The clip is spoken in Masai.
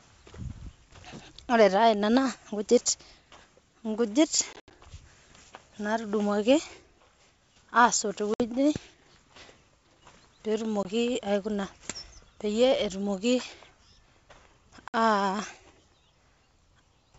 Ore taa ena naa inkujit naatudumuaki aasot tewueji pryie etumoki